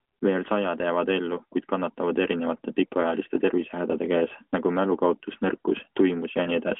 Veel sajad jäävad ellu, kuid kannatavad erinevate pikaajaliste tervisehädade käes nagu mälukaotus, nõrkus, tuimus jne.